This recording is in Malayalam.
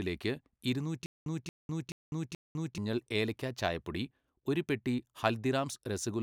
ലിസ്റ്റിലേക്ക് ഇരുനൂറ്റി മഞ്ഞൾ ഏലക്ക ചായപ്പൊടി, ഒരു പെട്ടി ഹൽദിറാംസ് രസഗുല്ല